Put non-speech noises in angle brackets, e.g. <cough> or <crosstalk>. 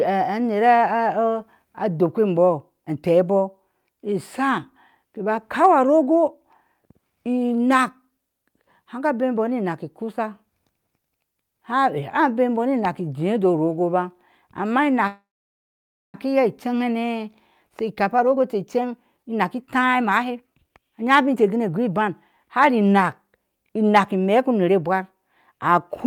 <hesitation> enar <hesitation> aduke ebúu anteh be ashaa bik a kou orgo inaak haka beni be ri maath i kusa haa a ha bemi ni inaa i jee joó wogo báá, amma inak ki ye inde banɛɛ ke kaparogo inteh ineŋ inaak i táá imahe aŋyahon inteh gune gu ibaŋ har inak inak i maak iner a gwar a ko